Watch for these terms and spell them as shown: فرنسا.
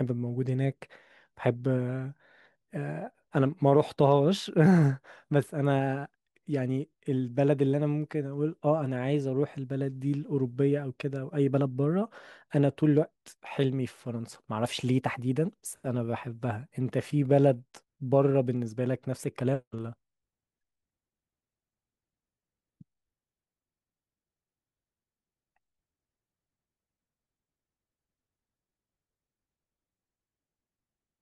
بحب الموجود هناك بحب آه، انا ما روحتهاش بس انا يعني البلد اللي انا ممكن اقول اه انا عايز اروح البلد دي الاوروبيه او كده او اي بلد بره انا طول الوقت حلمي في فرنسا ما اعرفش ليه تحديدا بس انا بحبها انت في بلد بره بالنسبه لك نفس الكلام ولا